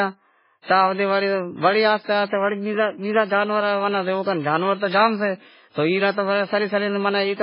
تاں بیزا جانور ماناں کر جانور تاں زام سیں تو ای تاں سری سری نیکری